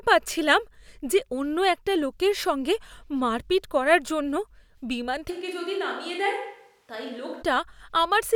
পাচ্ছিলাম যে অন্য একটা লোকের সঙ্গে মারপিট করার জন্য বিমান থেকে যদি নামিয়ে দেয়, তাই লোকটা আমার